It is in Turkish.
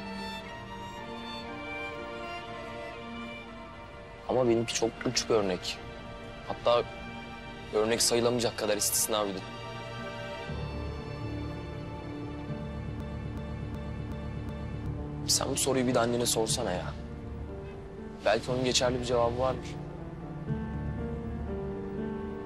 Ama benimki çok uç bir örnek. Hatta örnek sayılamayacak kadar istisna bir durum. Sen bu soruyu bir de annene sorsana ya. Belki onun geçerli bir cevabı vardır.